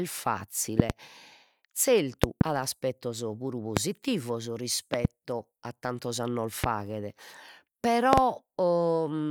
fazzile, zertu at aspettos puru positivos rispettu a tantos annos faghe', però o